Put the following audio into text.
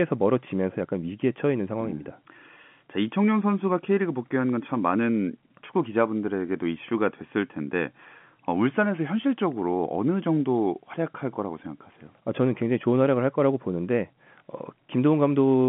멀어지면서 약간 위기에 처해 있는 상황입니다. 음. 자, 이청용 선수가 K리그 복귀한 건 참 많은 축구 기자분들에게도 이슈가 됐을 텐데 어, 울산에서 현실적으로 어느 정도 활약할 거라고 생각하세요? 아, 저는 굉장히 좋은 활약을 할 거라고 보는데 어, 김동훈 감독의